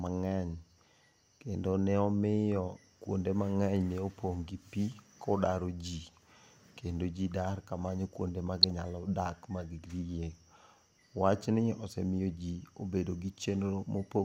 mang'eny kendo ne omiyo kuonde mang'eny ne opong gi pi ko odaro ji kendo ji dar ka manyo kuonde ma gi nya dake ma gi tiye. Wachni osemiyo ji obedo gi chenro ma